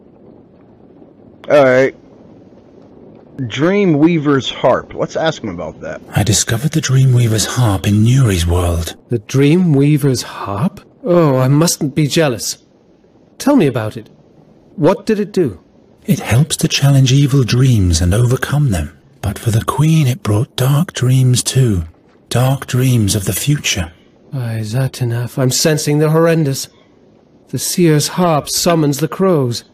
Alright. Dreamweaver's harp. Let's ask him about that. I discovered the Dreamweaver's harp in Nuri's world. The Dreamweaver's harp? Oh, I mustn't be jealous. Tell me about it. What did it do? It helps to challenge evil dreams and overcome them. But for the Queen, it brought dark dreams too. Dark dreams of the future. Ah, that enough? I'm sensing the horrendous. The seer's harp summons the crows,